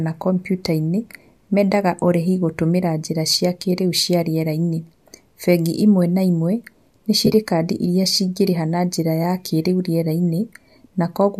kana computer -inĩ, mendaga ũrĩhi gũtũmĩra njĩra cia kĩrĩu cia rĩera-inĩ. Bengi imwe na imwe, nĩ cirĩ kandi irĩa cingĩrĩha na njĩra ya kĩrĩu rĩera-inĩ, koguo